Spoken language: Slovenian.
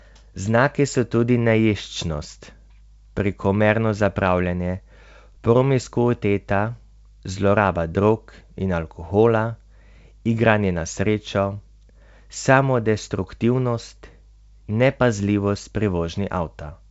Znaki so tudi neješčnost, prekomerno zapravljanje, promiskuiteta, zloraba drog in alkohola, igranje na srečo, samodestruktivnost, nepazljivost pri vožnji avta.